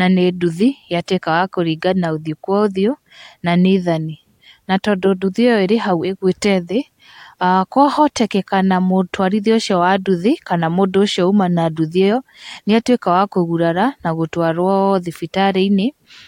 na nĩ nduthi yatuĩka ya kũringa ũthiũ kwa ũthiũ na nithani, na tondũ nduthi ĩyo ĩrĩ hau ĩgũĩte thĩĩ, kwahotekeka na mũtwarithia ũcio wa nduthi kana mũndũ ũcio uma na nduthi ĩyo, nĩ atuĩka wa kũgurara na gũtwarwo thibitarĩ-inĩ,